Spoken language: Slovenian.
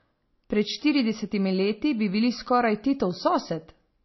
Pred štiridesetimi leti bi bili skoraj Titov sosed?